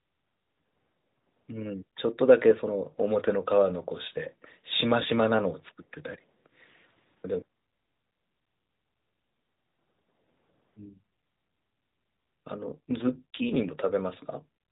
うん。ちょっとだけその表の皮残して、しましまなのを作ってたり。でも、うんあの、ズッキーニも食べますか